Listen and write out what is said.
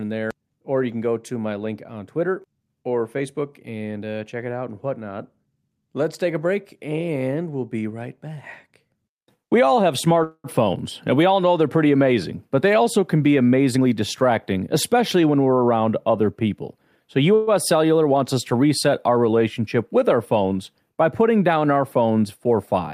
there, or you can go to my link on Twitter or Facebook and uh, check it out and whatnot. Let's take a break and we'll be right back. We all have smartphones, and we all know they're pretty amazing, but they also can be amazingly distracting, especially when we're around other people. So, US Cellular wants us to reset our relationship with our phones by putting down our phones for five.